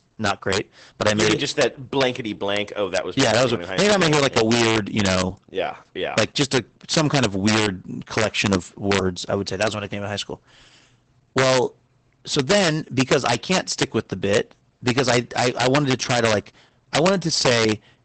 not great. But I made it just that blankety blank. Oh, that was yeah. That was anytime I hear like a weird, you know, yeah, yeah, like just a some kind of weird collection of words. I would say that was my nickname in high school. Well, so then because I can't stick with the bit, because I, I, I wanted to try to like I wanted to say